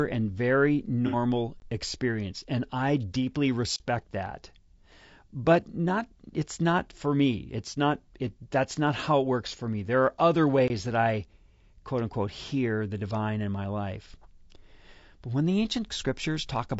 and very normal experience, and I deeply respect that. But not it's not for me. It's not it that's not how it works for me. There are other ways that I quote unquote hear the divine in my life. But when the ancient scriptures talk